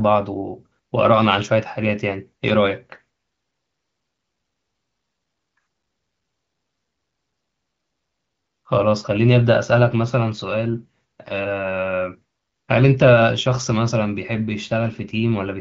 بعض و... وآرائنا عن شوية حاجات يعني إيه رأيك؟ خلاص خليني أبدأ أسألك مثلا سؤال أه... هل أنت شخص مثلا بيحب يشتغل في تيم ولا